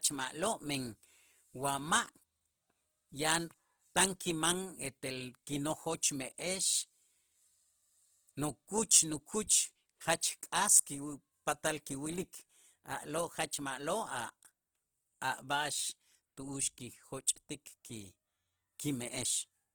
ma'lo' men wa ma' yan tan kiman etel kinojoch me'ex nukuch nukuch jach k'as kiw patal kiwilik a'lo' jach ma'lo' a' a' b'a'ax tu'ux kijoch'tik ki- kime'ex.